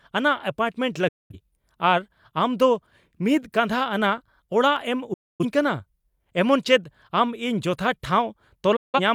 ᱟᱱᱟᱜ ᱮᱹᱯᱟᱴᱨᱢᱮᱱᱴ ᱾ᱟᱨ ᱟᱢᱫᱚ ᱢᱤᱫ ᱠᱟᱸᱫᱷᱟ ᱟᱱᱟᱜ ᱚᱲᱟᱜ ᱮᱢ ᱠᱟᱱᱟ ᱾ᱮᱢᱚᱱ ᱪᱮᱫ ᱟᱢ ᱤᱧ ᱡᱚᱛᱷᱟᱛ ᱴᱷᱟᱶ ᱛᱚᱞᱟᱥ ᱧᱟᱢ